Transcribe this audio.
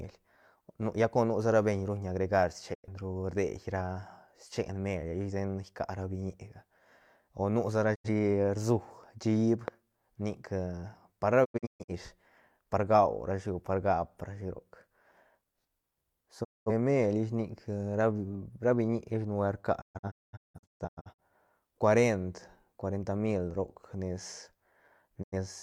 nu lla cor nu sa ra beiñ ni ruñ agregar chen ru rdei ra schen meil ish ten kia ra biñiga o nu sarashi rsu chiib nic par ra biñi ish par guarashi o par gap rashi roc meil ish nic ra- ra biñi ish nubuelt rca ra asta cuarent cuarenta mil roc nes nes